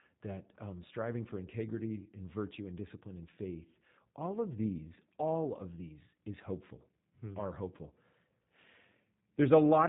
that um, striving for integrity and virtue and discipline and faith, all of these, all of these is hopeful, hmm. are hopeful. There's a lot